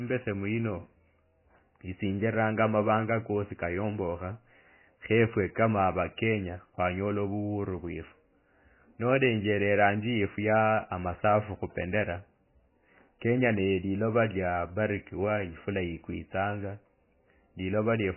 imbesemu yino isinjiriranga mavanga kosi kayombokha khefwe kama avakenya kwanyola ovuhuru vwefue nolenjele eranji yefu ya amasafu khupendera kenye nelilova lyabarikiwa eifula ikwitsanga lilova lwefu